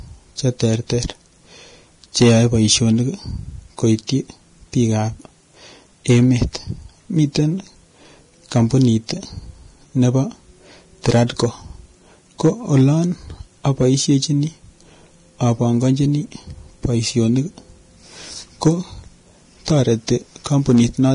cheterter cheyoe boisionik ii koityi biikab emet, miten kampunit nebo Tradco. Koo olon aboisiechini apongonjini boisionik ko toreti kampuninoton